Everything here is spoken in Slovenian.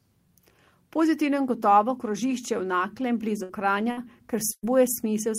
V pozitivnem gotovo krožišče v Naklem blizu Kranja, ker vsebuje smisel